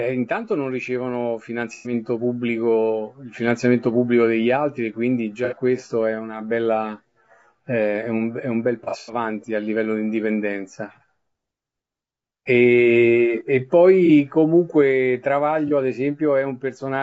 intanto non ricevono finanziamento pubblico, il finanziamento pubblico degli altri, e quindi già questo è una bella, eh, è un, è un bel passo avanti a livello di indipendenza. E, e poi comunque Travaglio, ad esempio, è un personaggio